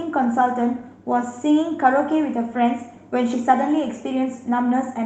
consultant was singing karaoke with her friends when she suddenly experienced numbness and